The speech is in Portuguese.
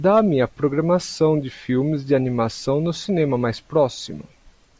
Dá-me a programação de filmes de animação no cinema mais próximo